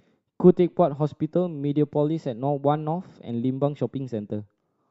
Khoo Teck Puat Hospital Mediapolis at Nine One North and Limbang Shopping Centre